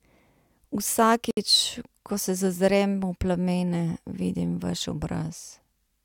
Vsakič, ko se zazrem v plamene, vidim vaš obraz.